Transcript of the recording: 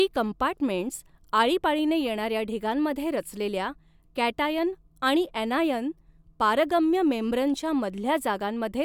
compartments आळीपाळीने येणाऱ्या ढिगांमध्ये रचलेल्या कॅटआयन आणि ऍनायन पारगम्य मेम्ब्रेनच्या मधल्या जागांमध्ये